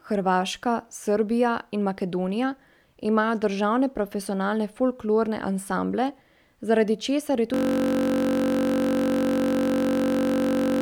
Hrvaška, Srbija in Makedonija imajo državne profesionalne folklorne ansamble, zaradi česar je